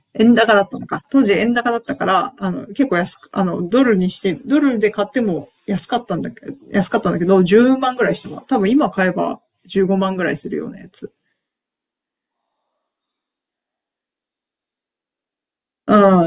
円高だったのか。当時円高だったから、あの、結構安く、あの、ドルにして、ドルで買っても安かったんだけど、安かったんだけど、10万ぐらいしたも多分今買えば15万ぐらいするようなやつ。う